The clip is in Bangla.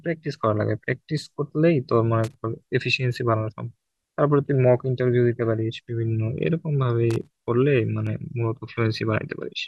প্র্যাকটিস করা লাগে প্র্যাকটিস করলেই তোর মনে কর এফিসিয়েন্সি বাড়ানো সম্ভব তারপরে তুই মক ইন্টারভিউ দিতে পারিস বিভিন্ন এরকম ভাবে করলে মানে মূলত ফ্লুয়েন্সি বানাইতে পারিস